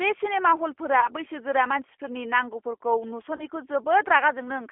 बे सिनेमा ह'लफोरा बैसोगोरा मानसिफोरनि नांगौफोरखौ नुस'नैखौ जोबोद रागा जोंनो